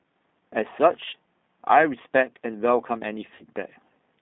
as such I respect and welcome any feedback